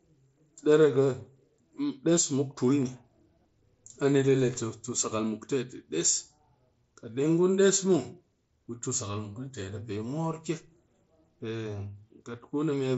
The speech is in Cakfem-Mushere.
der a ka des muk tul ni ani ɗi le tu sakal tet des tul ni, katdeng ngun des tul ni muw be tu sakal muk ɗi tet a moor kek pe kat ngun a me